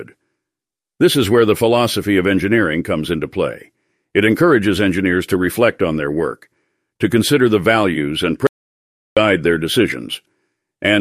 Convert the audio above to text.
This is where the philosophy of engineering comes into play. It encourages engineers to reflect on their work, to consider the values and guide their decisions, and